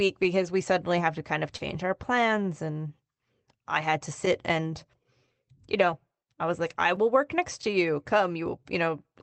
week because we suddenly have to kind of change our plans and I had to sit and you know, I was like, I will work next to you. Come, you, you know,